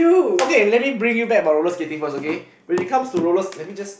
okay let me bring you back about roller skating first okay when it comes to rollers let me just